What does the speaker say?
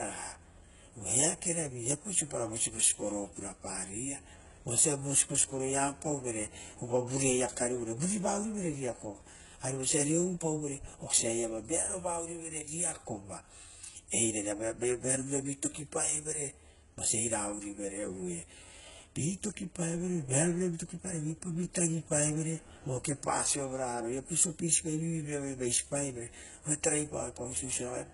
ora eakere vi osia vosiposipo roia avapauvere oo vuruva ourivere nakova, eira iria vearopievira vitoki pavere vosi a eina ourivere ra vearopievira vi tokipaeve vi tavi peisivi vaivaisipaevere, ari tarai paeopao oisisia